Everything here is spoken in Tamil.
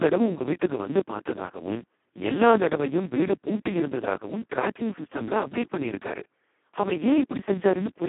தடவ உங்க வீட்டுக்கு வந்து பார்த்ததாகவும் எல்லா தடவையும் வீடு பூட்டி இருந்ததாகவும் டிராக்கிங் சிஸ்டம்ல அப்டேட் பண்ணிருக்காரு. அவர் ஏன் இப்படி செஞ்சாருனு